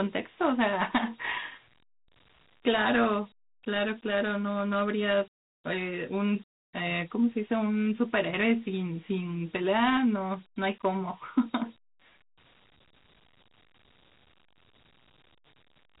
contexto, o sea, claro, claro, claro, no, no habría eh, un, eh, ¿cómo se dice? Un superhéroe sin, sin pelea, no, no hay cómo.